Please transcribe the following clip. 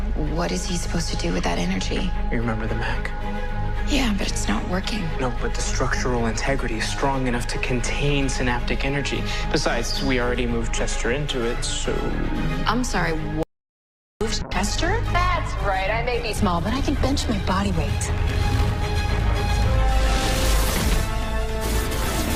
what is he supposed to do with that energy? You remember the Mac? Yeah, but it's not working. No, but the structural integrity is strong enough to contain synaptic energy. Besides, we already moved Chester into it, so... I'm sorry, what? moved Chester? That's right. I may be small, but I can bench my body weight.